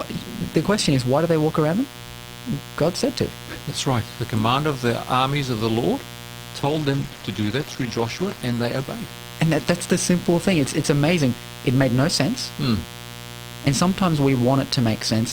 the question is, why do they walk around them? God said to. That's right. The commander of the armies of the Lord told them to do that through Joshua, and they obeyed. And that, that's the simple thing. It's, it's amazing. It made no sense. Mm. And sometimes we want it to make sense,